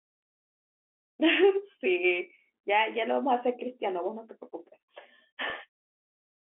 Sí, ya, ya lo vamos a hacer, Cristiano, vos no te preocupes.